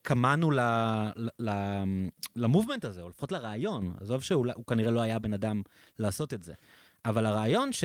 קמנו למובמנט הזה, או לפחות לרעיון, עזוב שהוא כנראה לא היה בן אדם לעשות את זה, אבל הרעיון